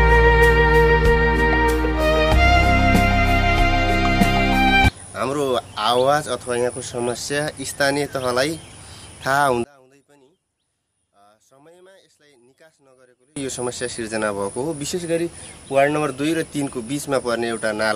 आवाज अथवा यहाँको समस्या स्थानीय तहलाई थाहा हुँदाहुँदै पनि समयमा यसलाई निकास नगरेकोले यो समस्या सिर्जना भएको हो विशेष गरी वार्ड नम्बर दुई र तिनको बिचमा पर्ने एउटा नाला